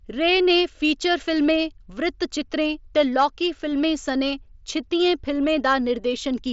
रे ने फीचर फिल्में, वृत्तचित्रें ते लौह्‌‌की फिल्में सनै छित्तिएं फिल्में दा निर्देशन